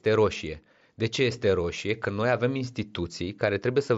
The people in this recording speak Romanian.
roșie. De ce este roșie? Că noi avem instituții care trebuie să